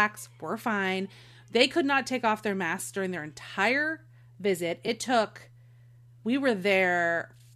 We're fine. They could not take off their masks during their entire visit. It took. We were there